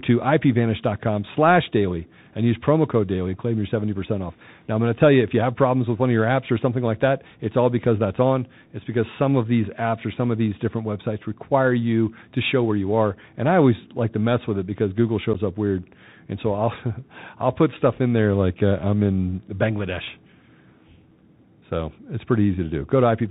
to ipvanish.com slash daily and use promo code daily claim your 70% off now i'm going to tell you if you have problems with one of your apps or something like that it's all because that's on it's because some of these apps or some of these different websites require you to show where you are and i always like to mess with it because google shows up weird and so i'll i'll put stuff in there like uh, i'm in bangladesh so it's pretty easy to do go to